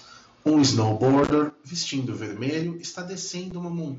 um snowboarder vestindo vermelho está descendo uma